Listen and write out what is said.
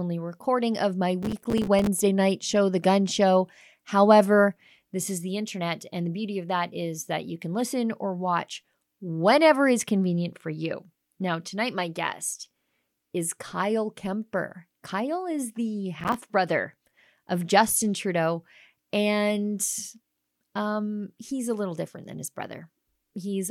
only recording of my weekly Wednesday night show, The Gun Show. However, this is the internet, and the beauty of that is that you can listen or watch whenever is convenient for you. Now, tonight, my guest is Kyle Kemper. Kyle is the half brother of Justin Trudeau, and um, he's a little different than his brother. He's